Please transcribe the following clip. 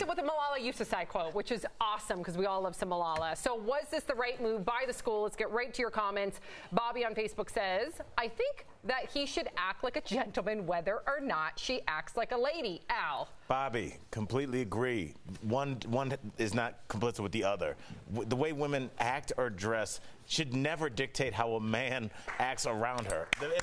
it with a Malala Yousafzai quote, which is awesome because we all love some Malala. So was this the right move by the school? Let's get right to your comments. Bobby on Facebook says, I think that he should act like a gentleman whether or not she acts like a lady. Al. Bobby, completely agree. One one is not complicit with the other. the way women act or dress should never dictate how a man acts around her. In